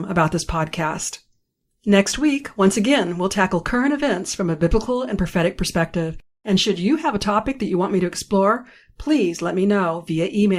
about this podcast. Next week, once again, we'll tackle current events from a biblical and prophetic perspective. And should you have a topic that you want me to explore, please let me know via email.